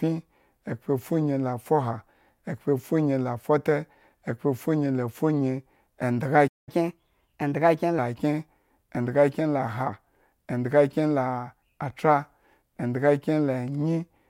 ekhpefunyi lafoha, ekhpefunyi lafote, ekhpefunyi lafunyi, endgakyen, endgakyen lakyen, endgakyen laha, endgakyen latra, endgakyen lanyi,